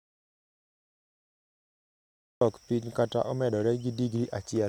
odok piny kata omedore gi digri achiel.